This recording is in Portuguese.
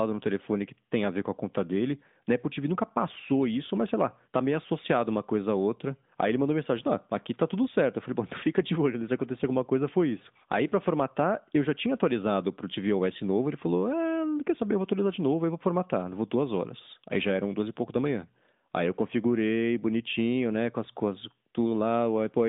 no telefone que tenha a ver com a conta dele. Na Apple TV nunca passou isso, mas sei lá, tá meio associado uma coisa a outra. Aí ele mandou mensagem: ah, aqui tá tudo certo. Eu falei: bom, então fica de olho, né? se acontecer alguma coisa, foi isso. Aí para formatar, eu já tinha atualizado pro tvOS novo, ele falou: ah, não quer saber, eu vou atualizar de novo, aí vou formatar. Levou duas horas. Aí já eram duas e pouco da manhã. Aí eu configurei bonitinho, né, com as coisas tudo lá, o Apple